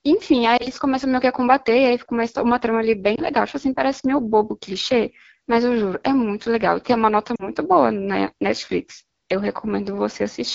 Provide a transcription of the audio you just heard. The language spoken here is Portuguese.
Enfim, aí eles começam meio que a combater, e aí fica uma histó- uma trama ali bem legal. Tipo assim, parece meio bobo, clichê, mas eu juro, é muito legal. E tem uma nota muito boa na Netflix. Eu recomendo você assistir.